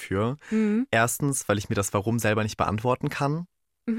dafür. Mhm. Erstens, weil ich mir das Warum selber nicht beantworten kann.